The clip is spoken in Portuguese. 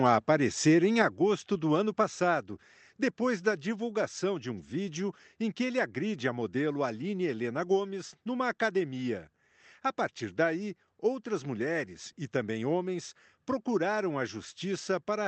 a aparecer em agosto do ano passado, depois da divulgação de um vídeo em que ele agride a modelo Aline Helena Gomes numa academia. A partir daí, outras mulheres e também homens procuraram a justiça para